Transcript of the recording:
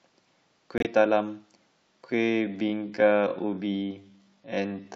Kueh Talam Kuih Bingka Ubi and